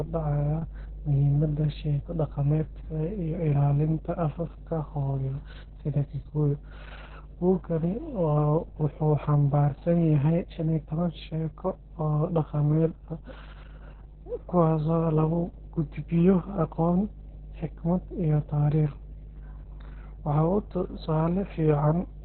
dhacaya muhiimadda sheeko dhaqameedka iyo ilaalinta afafka hooyo sida Kikuyu. Buuggani wuxuu xambaarsan yahay 15 sheeko oo dhaqameed, kuwaasoo lagu gudbinayo aqoon, xikmad iyo taariikh. Waxa uu tusaale fiican